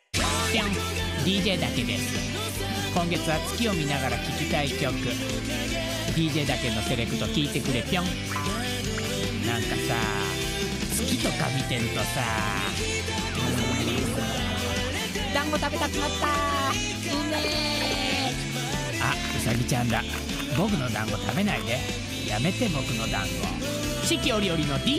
DJ だけです今月は月を見ながら聴きたい曲 DJ だけのセレクト聴いてくれぴょんなんかさ月とか見てるとさ団子食べたくなったいいねあうさぎちゃんだ僕の団子食べないでやめて僕の団子四季折々の D